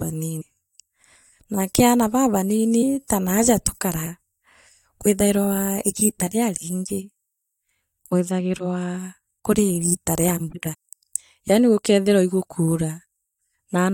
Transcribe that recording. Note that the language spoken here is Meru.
baabanini, nakioana babaninitaa naja tukaraga kwithaira igiita riria riinga kwithagira kuri igiita ria mbura yaani gukeethirawa igukuura naaana